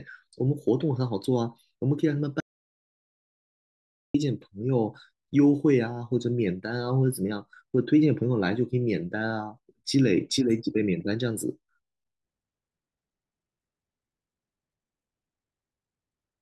我们活动很好做啊，我们可以让他们办荐朋友优惠啊，或者免单啊，或者怎么样，或者推荐朋友来就可以免单啊，积累积累几倍免单这样子。